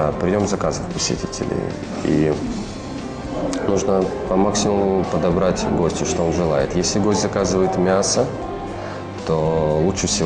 прием заказов посетителей. И нужно по максимуму подобрать гостю, что он желает. Если гость заказывает мясо, то лучше